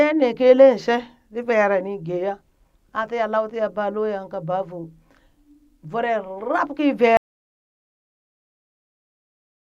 ɓee ne keleŋ she ti vere ni gee ya a ti lau tiya ba loyaŋ ka baa voo, voroen rab ki vere